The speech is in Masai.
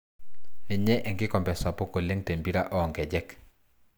Ninye enkikombe sapuk oleng te mpira oo nkejek.